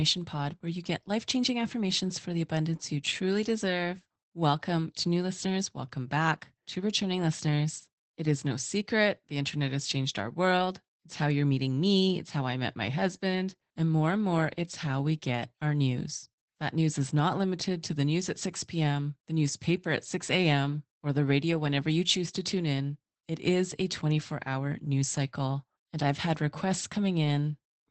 Affirmation Pod, where you get life changing affirmations for the abundance you truly deserve. Welcome to new listeners. Welcome back to returning listeners. It is no secret the internet has changed our world. It's how you're meeting me, it's how I met my husband, and more and more, it's how we get our news. That news is not limited to the news at 6 p.m., the newspaper at 6 a.m., or the radio whenever you choose to tune in. It is a 24 hour news cycle. And I've had requests coming in